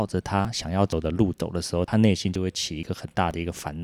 着他想要走的路走的时候，他内心就会起一个很大的一个烦